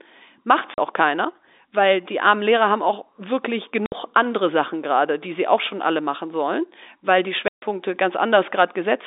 macht es auch keiner weil die armen Lehrer haben auch wirklich genug andere Sachen gerade, die sie auch schon alle machen sollen, weil die Schwerpunkte ganz anders gerade gesetzt